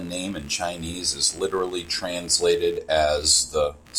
name in Chinese is literally translated as the